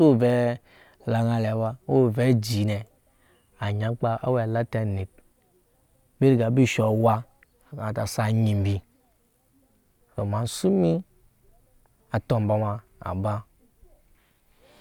ovɛ laŋa alɛ ba owe ovɛ eji ne anyamkpa awe alate anit embi riga mbi sho awa okamata sa nyi embi ema ve ema suŋ mi atɔmbɔ ma aba.